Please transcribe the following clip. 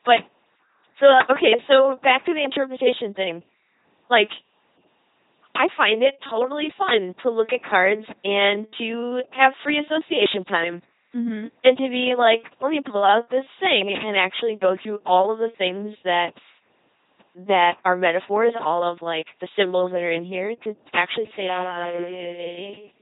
But so uh, okay, so back to the interpretation thing. Like I find it totally fun to look at cards and to have free association time. Mm-hmm. And to be like, let me pull out this thing and actually go through all of the things that that are metaphors, all of like the symbols that are in here to actually say out loud everything that I'm thinking